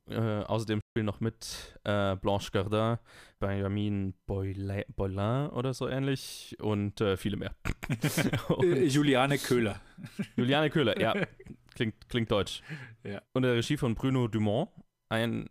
Äh, außerdem spielen noch mit äh, Blanche Gardin, Benjamin Boyle oder so ähnlich und äh, viele mehr. und äh, Juliane Köhler. Juliane Köhler, ja. Klingt, klingt deutsch. Ja. Unter der Regie von Bruno Dumont, ein